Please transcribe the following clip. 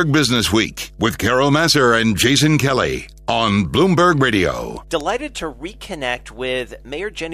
Business Week with Carol Massar and Jason Kelly on Bloomberg Radio. Delighted to reconnect with Mayor Jenny